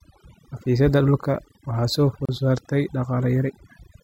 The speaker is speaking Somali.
Xafiisyada dhulka waxa soo food saartay dhaqaale yari.